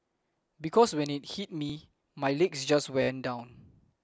because when it hit me my legs just went down